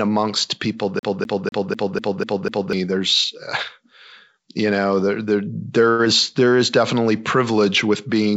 amongst people that me there's you know there there there is there is definitely privilege with being